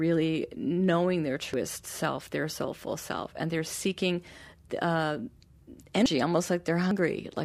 really knowing their truest self, their soulful self, and they're seeking uh, energy, almost like they're hungry, like